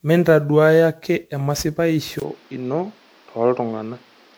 Mintoduaya ake emasipaishu ino tooltang'una